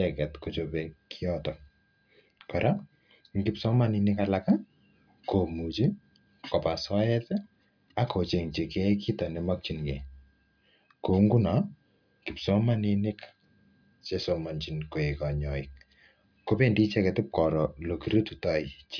icheketkochobe kiyoto kora en kipsomaninik alaki komuch koba soeti akochengyikee kito nemochinkee koungunon kipsomaninik chesomonchi koik kanyoik kobendi icheket ib koro ole kirutito